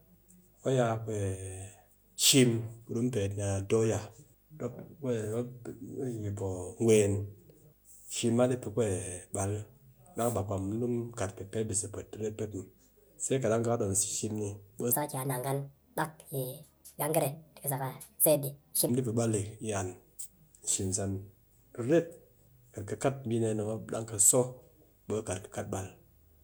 ɓal ko ya shim ku di mu pet ni a doya poo guwen, shim ma di pe bal, ɗang baa kwa mu di mu kat peh bise riret muw, sai kat dang nga ki dom so shim ni, ɓe ka a sa ka ki a nagan, bak yi gangare, sa ka seet ni, shim di pe ɓal an shimsan riret, kat ka kat mbi dee ni mop dang ka so ɓe ka kat kɨ kat ɓal.